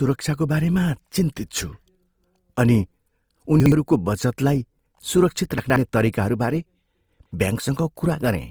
सुरक्षाको बारेमा चिन्तित छु अनि उनीहरूको बचतलाई सुरक्षित राख्ने तरिकाहरूबारे ब्याङ्कसँग कुरा गरेँ।